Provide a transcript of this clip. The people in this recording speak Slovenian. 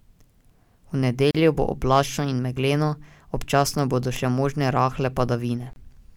V nedeljo bo oblačno in megleno, občasno bodo še možne rahle padavine.